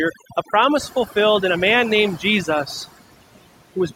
a promise fulfilled in a man named Jesus, who was